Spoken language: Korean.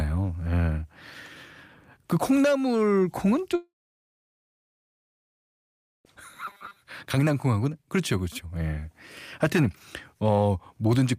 하잖아요. 예. 그 콩나물 콩은 좀 강낭콩하고는 그렇죠, 그렇죠. 예. 하여튼 어 뭐든지